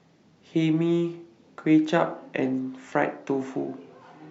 Hae Mee Kuay Chap and Fried Tofu